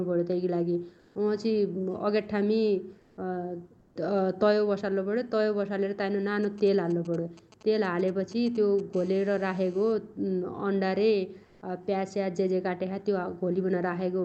तैगीलागि । वछी अगेठ्ठामी तयो बसाल्लु पण्यो । तयो बसालेर ताइनो नानो तेल हाल्लोपण्यो । तेल हालेपछी त्यो घोलेर राखेगो अण्डा रे प्याज स्याज जेजे काट्या छ त्यो घोलिबन राखेगो